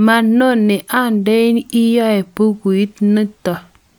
manoni andeni yoe bukuit nito